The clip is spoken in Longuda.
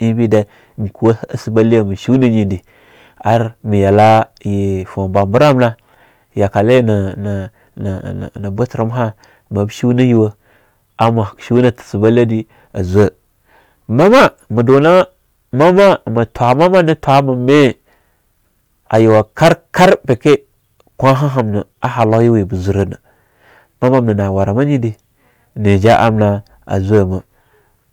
ein be dei, ma kuwa a sibalye, ma shuna nye da ar ma yala yi foun bwabura amna yakaie na-na-nah buturimha mab shunah yuwa, ahma shunah sibalyadeh a zwa, mahmah ma duna mahmah ma twah mama ne twahmah me a yuwah karkar beke kwanha hamna a halloyawe ba zurah nah mahmah mamna na warah manyide, ni ja'a am na a zwama.